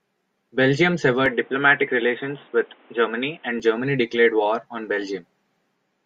Belgium severed diplomatic relations with Germany and Germany declared war on Belgium.